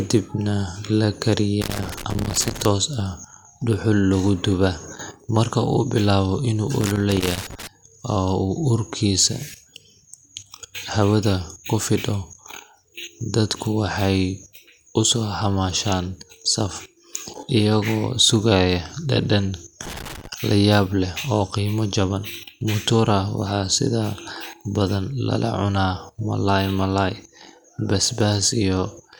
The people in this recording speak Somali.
dibna la kariyaa ama si toos ah dhuxul loogu dubaa. Marka uu bilaabo inuu ololaya oo uu urkiisu hawada ku fido, dadku waxay u soo xamaashaan saf, iyagoo sugaya dhadhan la yaab leh oo qiimo jaban. Mutura waxaa sida badan lala cunaa malay-malay, basbaas, iyo